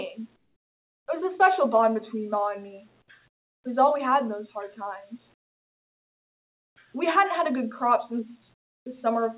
It was a special bond between Ma and me. It was all we had in those hard times. We hadn't had a good crop since the summer of